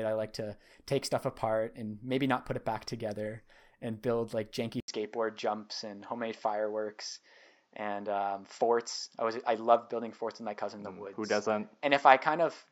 I like to take stuff apart and maybe not put it back together and build like janky skateboard jumps and homemade fireworks and um, forts. I was I love building forts with my cousin in the mm, woods. Who doesn't? And if I kind of